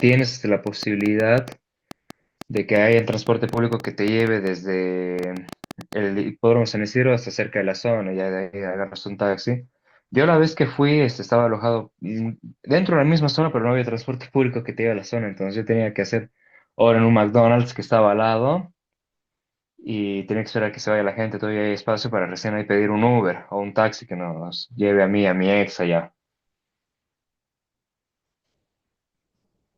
tienes este, la posibilidad. de que haya el transporte público que te lleve desde el hipódromo San Isidro hasta cerca de la zona, ya de ahí agarras un taxi. Yo la vez que fui, este, estaba alojado mm, dentro de la misma zona, pero no había transporte público que te lleve a la zona, entonces yo tenía que hacer hora en un McDonald's que estaba al lado y tenía que esperar que se vaya la gente, todavía hay espacio para recién ahí pedir un Uber o un taxi que nos lleve a mí, a mi ex allá.